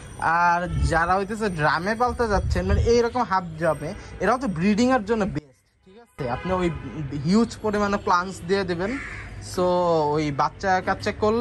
আর যারা হইতেছে ড্রামে পালতে যাচ্ছেন মানে এইরকম হাফ ড্রামে এরাও তো ব্রিডিংয়ের জন্য বেস্ট ঠিক আছে আপনি ওই হিউজ পরিমাণে প্লান্টস দিয়ে দেবেন সো ওই বাচ্চা কাচ্চা করলে